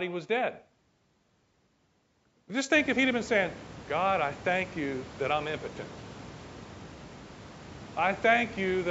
was dead. Just think if he'd have been saying, God, I thank you that I'm impotent. I thank you that